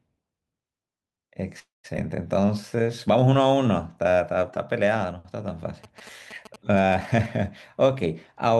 excelente. Entonces, vamos uno a uno. Está, está, está peleada, no está tan fácil. Ah, ok,